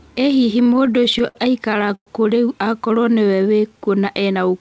ĩ hihi mũndũ ũcio araĩkara kũ rĩũ akorwo nĩwe wĩkũo na ena